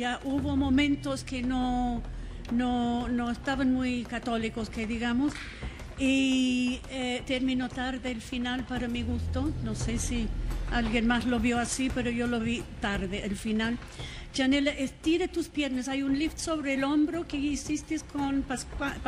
ya hubo momentos que no, no, no estaban muy católicos, que digamos, y eh, terminó tarde el final para mi gusto, no sé si alguien más lo vio así, pero yo lo vi tarde el final. Janela, estire tus piernas. Hay un lift sobre el hombro que hiciste con Pascual